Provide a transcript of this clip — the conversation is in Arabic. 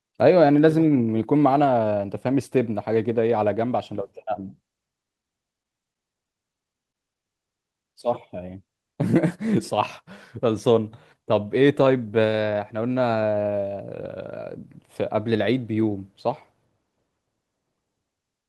ايوه يعني لازم يكون معانا انت فاهم استبن حاجه كده ايه على جنب عشان لو اتزنقنا صح يعني صح خلصان طب ايه طيب آه، احنا قلنا آه، في قبل العيد بيوم صح